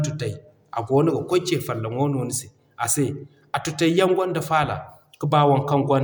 tutay a goono ga kwaay Ce folloŋo no ni se. A tutay yaŋ gonda faala ka b'a waŋ kaŋ